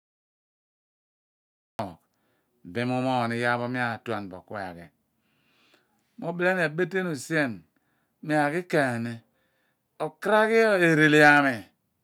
aghi moogh mi omoogh ni iyaar mi atuan bo ku aghi bo mi ubile ni abetem sien mi aghi kleni okaraghi ereele aami